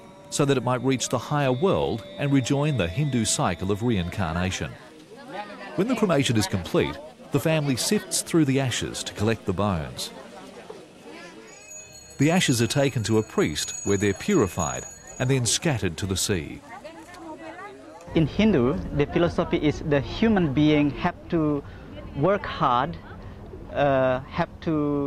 so that it might reach the higher world and rejoin the Hindu cycle of reincarnation. When the cremation is complete, the family sifts through the ashes to collect the bones. The ashes are taken to a priest where they're purified and then scattered to the sea. In Hindu, the philosophy is the human being have to work hard, uh, have to